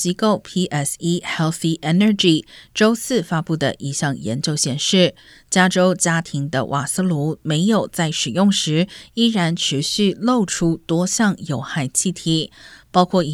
机构 PSE Healthy Energy 周四发布的一项研究显示，加州家庭的瓦斯炉没有在使用时，依然持续露出多项有害气体，包括已